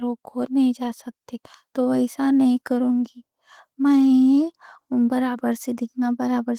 ہو کے نہیں جا سکتے تو ایسا نہیں کرونگی. میں برابر سے دکھنا، برابر